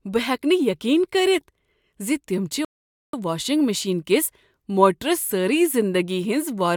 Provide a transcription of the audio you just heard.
بہٕ ہٮ۪کہٕ نہٕ یقین کٔرتھ ز تم چھ واشِنگ مشین کس موٹرس سٲرٕے زندگی ہٕنٛز